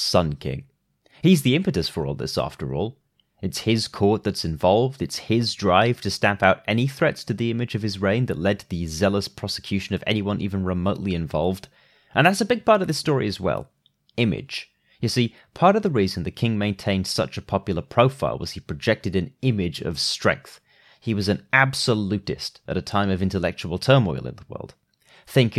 Sun King. He's the impetus for all this, after all. It's his court that's involved, it's his drive to stamp out any threats to the image of his reign that led to the zealous prosecution of anyone even remotely involved. And that's a big part of this story as well image. You see, part of the reason the king maintained such a popular profile was he projected an image of strength. He was an absolutist at a time of intellectual turmoil in the world. Thinkers